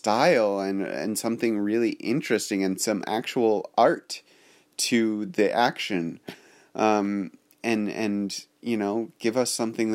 style and and something really interesting and some actual art to the action, um, and and you know give us something